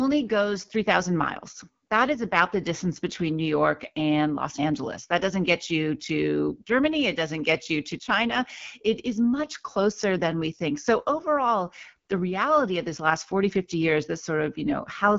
only goes 3,000 miles that is about the distance between New York and Los Angeles. That doesn't get you to Germany, it doesn't get you to China. It is much closer than we think. So, overall, the reality of this last 40 50 years this sort of you know halcyon